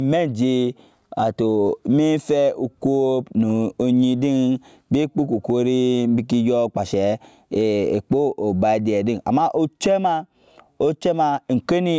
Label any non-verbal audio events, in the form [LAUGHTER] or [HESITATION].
emɛ jɛ wato mɛfɛ okɔɔp nu ugyi bi ku kɔkɔri biki gyɔɔ kpashɛ [HESITATION] kpɔɔ obirthday ama ochɛma okɛni